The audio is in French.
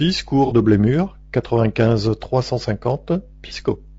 six cour de Blémur, quatre-vingt-quinze, trois cent cinquante, Piscop